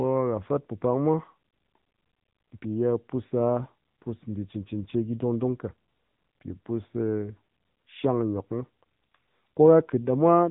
ha fat po pang mwa pi ye pus ɗa pus mbi chɨn chɨn che gyi dung dung ka pi pus shang ngok mwa, ko ha kɨtɗamwa